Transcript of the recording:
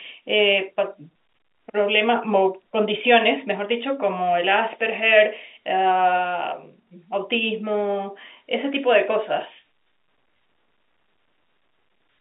eh, pa- problemas o condiciones, mejor dicho, como el Asperger, ah, autismo, ese tipo de cosas.